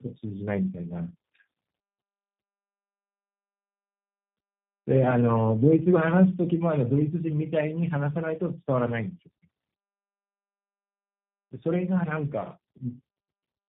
と通じないみたいな、で、あの、ドイツ語話すときも、あの、ドイツ人みたいに話さないと伝わらないんですよ。でそれがなんか、